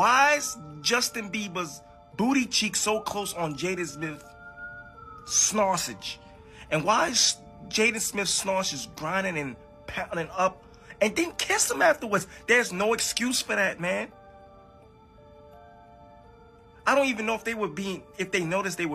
Why is Justin Bieber's Booty cheek so close on Jaden Smith snorsage. And why is Jaden Smith snorsage grinding and pounding up and then kiss him afterwards? There's no excuse for that, man. I don't even know if they were being, if they noticed they were